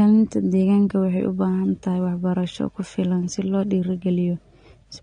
Ilaalinta deegaanka waxay u baahan tahay waxbarasho ku filan si loo dhiirrigeliyo